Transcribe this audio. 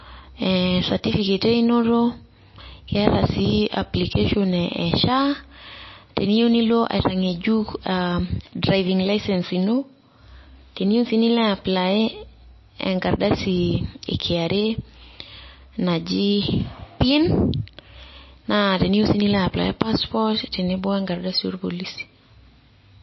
ee certificate einoto, keeta sii application e SHAA ,teniyieu nilo aitang'ejuk driving licence ino, teniyieu sii nilo apply enkardasi e KRA ,,naji PIN, naa teniyieu sii nilo apply passport tenebo enkardasi oorpolisi.